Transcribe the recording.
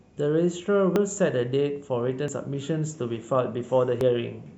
the registrar will set a date for written submissions to be filed before the hearing